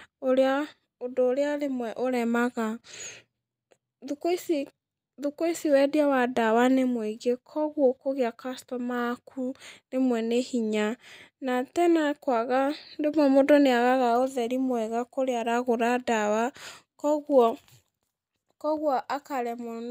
ũrĩa, ũndũ ũrĩa rĩmwe ũremaga, thikũ ici, thikũ ici wendia wa ndawa nĩmũingĩ, koguo kũgĩa customer aku rĩmwe nĩ hinya, na tena kwaga rĩmwe mũndũ nĩagaga ũtheri mwega kũrĩa aragũra ndawa, koguo, koguo akaremwo